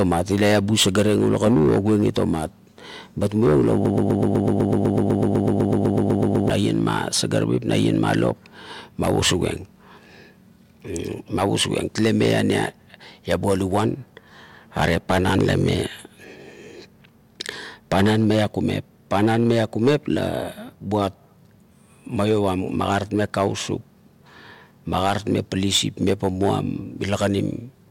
tomat, ila iabu sagar, ula kanu, ogo ieng it tomat, bat muiong ga naieng ma sagarabip, naien ma lop, ma pusukieng, ma pusukieng. Talekan ime iabua luguan are panam la ime panan maiang kumep, panan maiang kumep la buat maiovam, makaratmeng kausup, makaratmeng palisip mevanuan mila kanim